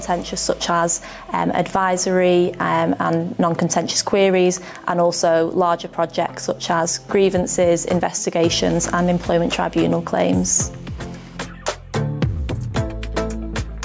non-contentious such as um, advisory um, and non-contentious queries, and also larger projects such as grievances, investigations and employment tribunal claims.